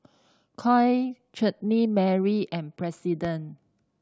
Koi Chutney Mary and President